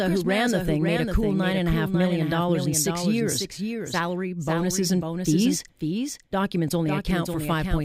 Chris Mazza, who ran the thing, made a cool $9.5 million in six years salary, bonuses, and fees. Documents only account